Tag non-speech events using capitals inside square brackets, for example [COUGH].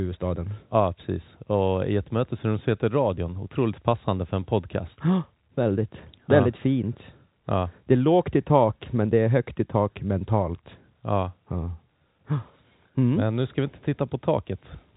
huvudstaden. Ja, precis. Och i ett mötesrum som heter Radion. Otroligt passande för en podcast. Oh, [GASPS] väldigt. Ja. Väldigt fint. Ja. Det är lågt i tak, men det är högt i tak mentalt. Ja. ja. [GASPS] Mm. Men nu ska vi inte titta på taket.